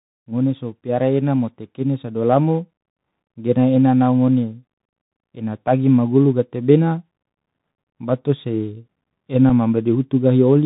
ngone so piara ena mote kene sado lamo gena ena nao ngone, ena tagi magulu gatebena bato se ena ma madihutu gahi oli